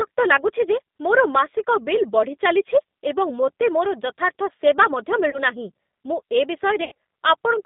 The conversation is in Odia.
ବିରକ୍ତ ଲାଗୁଛି ଯେ ମୋର ମାସିକ ବିଲ୍ ବଢ଼ିଚାଲିଛି, ଏବଂ ମୋତେ ମୋର ଯଥାର୍ଥ ସେବା ମଧ୍ୟ ମିଳୁନାହିଁ। ମୁଁ ଏ ବିଷୟରେ ଆପଣଙ୍କ